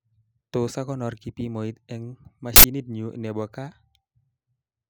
Tos, akonor kipimoit eng mashinitnyu nebo kaha